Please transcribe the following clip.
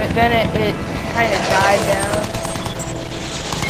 but then it, it kind of died down.